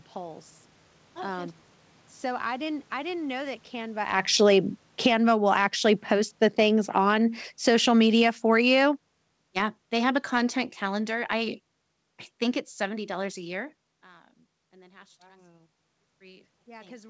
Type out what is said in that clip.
Agorapulse. Oh, um, so I didn't I didn't know that Canva actually Canva will actually post the things on social media for you. Yeah, they have a content calendar. I I think it's seventy dollars a year. Um, and then hashtags wow free. yeah, because we're